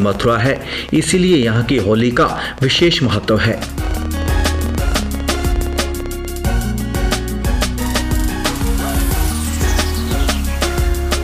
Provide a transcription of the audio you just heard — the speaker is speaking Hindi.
मथुरा है इसीलिए यहाँ की होली का विशेष महत्व है